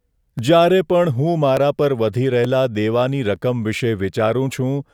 જ્યારે પણ હું મારા પર વધી રહેલા દેવાની રકમ વિશે વિચારું છું